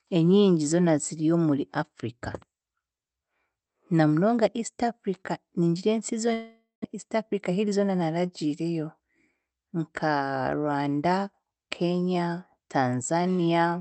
enyingi zoona ziri omuri Africa, na munonga East Africa. Ningira ensi zoona East Africa hiri zoona naaragiireyo nka Rwanda, Kenya, Tanzania,